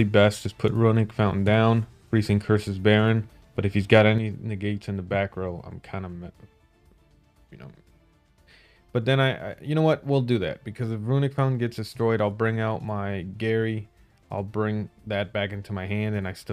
best, is put Runick Fountain down, Freezing Curses Baron. But if he's got any negates in the back row, I'm kind of, you know. But then I, I, you know what? We'll do that because if Runick Fountain gets destroyed, I'll bring out my Geri. I'll bring that back into my hand, and I still